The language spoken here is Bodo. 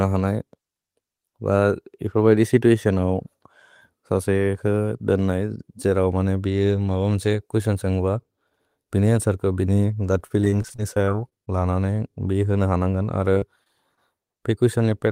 हनै। If you are in this situation औ, ससे क दन् नै जेरौ मन्ने बिए मवम्से कुस्यन् सन्ग्ब। भिने अन्सर् क बिने थत् फीलिन्ग्स् नि सहौ लन ने, बिए हन हनन्गन्। अर पे कुस्यन् ने